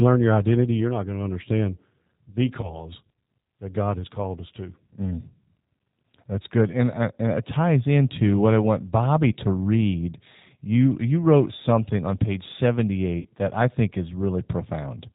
learn your identity, you're not going to understand the cause that God has called us to. Mm. That's good, and uh, and it ties into what I want Bobby to read. You you wrote something on page seventy eight that I think is really profound.